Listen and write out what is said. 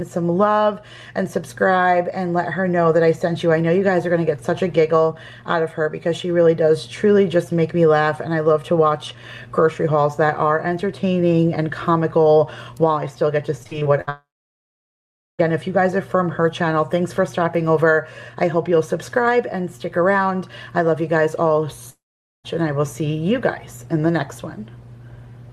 some love and subscribe and let her know that I sent you. I know you guys are going to get such a giggle out of her because she really does truly just make me laugh and I love to watch grocery hauls that are entertaining and comical while I still get to see what again, if you guys are from her channel, thanks for stopping over. I hope you'll subscribe and stick around. I love you guys all so, and I will see you guys in the next one.